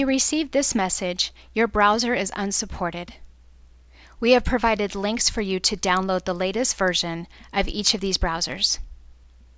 received this message, your browser is unsupported. We have provided links for you to download the latest version of each of these browsers.